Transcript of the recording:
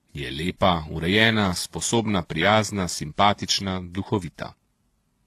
Je lepa, urejena, sposobna, prijazna, simpatična, duhovita.